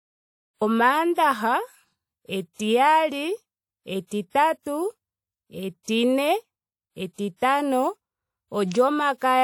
Omandaaha. etiyali. etitatu. etine. etitano. olyomakaya.